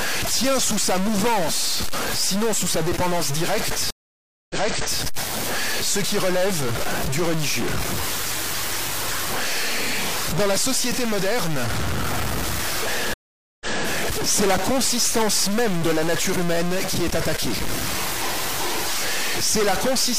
tient sous sa mouvance, sinon sous sa dépendance directe, ce qui relève du religieux. Dans la société moderne, c'est la consistance même de la nature humaine qui est attaquée. C'est la consistance